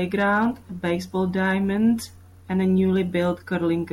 playground, a baseball diamond and a newly built curling